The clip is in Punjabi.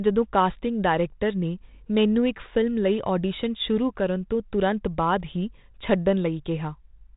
ਜਦੋਂ ਕਾਸਟਿੰਗ ਡਾਇਰੈਕਟਰ ਨੇ ਮੈਨੂੰ ਇੱਕ ਫ਼ਿਲਮ ਲਈ ਆਡੀਸ਼ਨ ਸ਼ੁਰੂ ਕਰਨ ਤੋਂ ਤੁਰੰਤ ਬਾਅਦ ਹੀ ਛੱਡਣ ਲਈ ਕੀਹਾ।